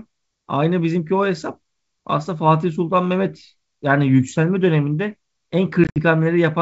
Aynı bizimki o hesap. Aslında Fatih Sultan Mehmet yani yükselme döneminde en kritik hamleleri yapan